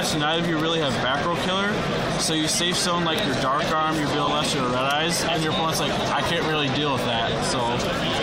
match, neither of you really have back row killer. So you safe zone like your dark arm, your BLS, your red eyes, and your opponent's like, I can't really deal with that. So